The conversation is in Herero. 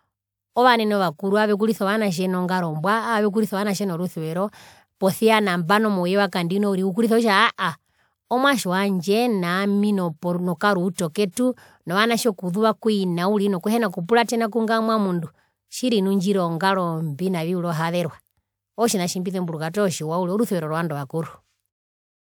ovanene ovakuru aavekurisa ovanatjenongaro mbwa avekurisa ovanatje norusuvero posia nambano mouye wakandino uriri ukurisa kutja aa omwatje wandje naami nokaruuto ketu novanatje okuzuva kuina uriri nokuhena kupuratena kungamwa mundu tjiri nu ndjiri ongaro mbi navi uririohazerwa ootjina tjimbizemburuka toho tjiwa uri orusuvero rovandu ovakuru.